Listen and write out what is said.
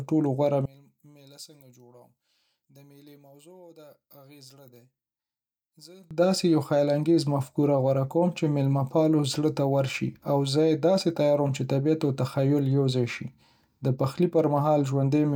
ټولو غوره مېله څنګه جوړوم: د مېلې موضوع د هغې زړه ده. زه داسې یو خیال‌انګیز مفکوره غوره کوم چې د میلمه‌پالو زړه ته ورشي. زه ځای داسې تیاروم چې طبیعت او تخیل یوځای شي د پخلي پرمهال ژوندی